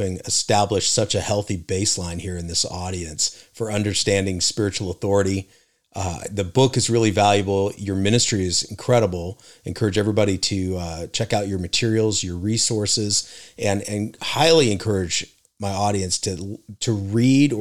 establish such a healthy baseline here in this audience for understanding spiritual authority. Uh, the book is really valuable. Your ministry is incredible. Encourage everybody to uh, check out your materials, your resources, and and highly encourage my audience to to read or